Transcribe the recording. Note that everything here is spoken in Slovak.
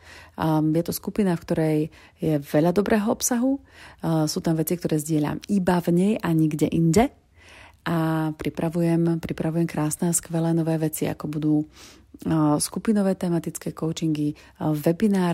Um, je to skupina, v ktorej je veľa dobrého obsahu. Uh, sú tam veci, ktoré zdieľam iba v nej a nikde inde. A pripravujem, pripravujem krásne a skvelé nové veci, ako budú skupinové tematické coachingy, webináre,